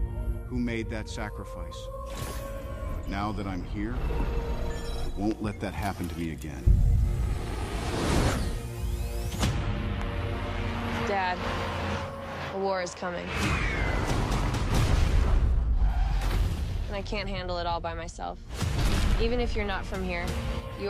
who made that sacrifice. now that I'm here, I won't let that happen to me again. Dad, a war is coming. And I can't handle it all by myself. Even if you're not from here, you